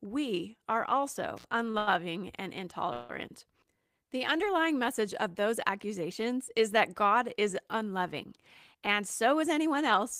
we are also unloving and intolerant. The underlying message of those accusations is that God is unloving, and so is anyone else